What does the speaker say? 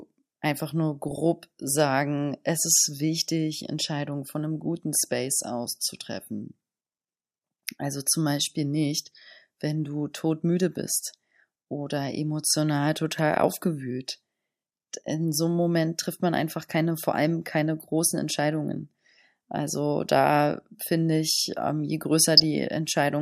einfach nur grob sagen, es ist wichtig, Entscheidungen von einem guten Space aus zu treffen. Also zum Beispiel nicht, wenn du todmüde bist oder emotional total aufgewühlt. In so einem Moment trifft man einfach keine, vor allem keine großen Entscheidungen. Also da finde ich, ähm, je größer die Entscheidung